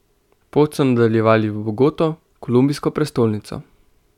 Pot so nadaljevali v Bogoto, kolumbijsko prestolnico.